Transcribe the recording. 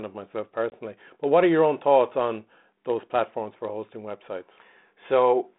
of myself personally. But what are your own thoughts on those platforms for hosting websites? So